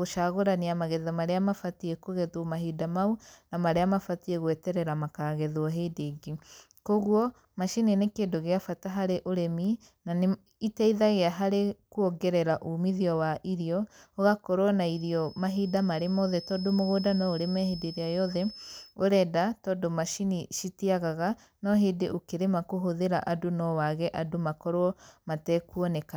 gũcagũrania magetha marĩa mabatiĩ kũgethwo mahinda mau na marĩa mabatiĩ gweterera makagethwo hĩndĩ ĩngĩ. Koguo, macini nĩ kĩndũ gĩa bata harĩ ũrĩmi, na nĩ iteithagia harĩ kuongerera umithio wa irio, ũgakorwo na irio mahinda marĩ mothe, tondũ mũgũnda no ũrĩme hĩndĩ ĩrĩa yothe ũrenda, tondũ macini citiagaga, no hĩndĩ ũkĩrĩma kũhũthĩra andũ no wage andũ makorwo matekuonekana.